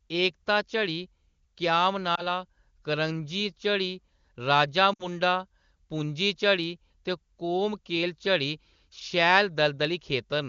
एकता झड़ी, क्याम नाला, करंजी झड़ी, राजामुंडा, पुंजी झड़ी ते कोमकेल झड़ी शैल दलदली खेतर